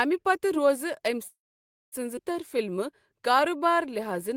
امہِ پتہٕ روزٕ أمۍ سٕنٛزٕ تر فِلمہٕ کاربارٕ لحاظہٕ